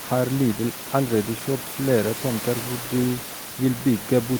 har Lidl allerede kjøpt flere tomter hvor de vil bygge